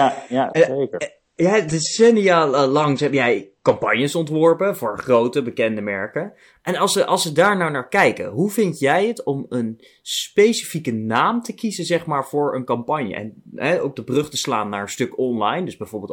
ja, ja, eh, zeker. Eh, ja, decennia eh, lang heb jij campagnes ontworpen voor grote bekende merken. En als ze, als ze daar nou naar kijken, hoe vind jij het om een specifieke naam te kiezen, zeg maar, voor een campagne? En hè, ook de brug te slaan naar een stuk online. Dus bijvoorbeeld